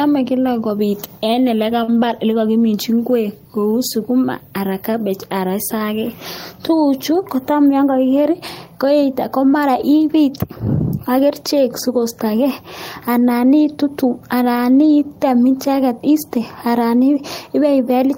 kobiit kila en elekambar en ekakiminchi ngwek kouu sukuma aran cabbage aran sakek, tukuchu kotam yoon ko kiker ko mara ibiit ak kerichek sikostoke anan itutu anan item icheket istee aran ibei beel